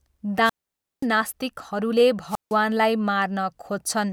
नस्तिकहरूले भगवानलाई मार्न खोज्छन्।